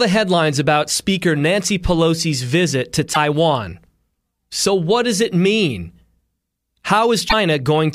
the headlines about Speaker Nancy Pelosi's visit to Taiwan. So, what does it mean? How is China going